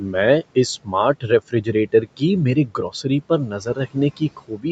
मैं इस smart refrigerator की मेरी ग्रोसरी पर नज़र रखने की खूबी